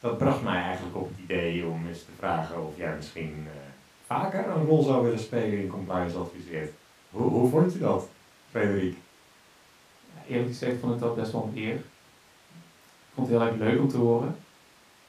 Dat bracht mij eigenlijk op het idee om eens te vragen of jij misschien eh, vaker een rol zou willen spelen in Compliance Adviseert. Hoe, hoe vond je dat, Frederik? Ja, eerlijk gezegd vond ik dat best wel een eer vond heel erg leuk om te horen.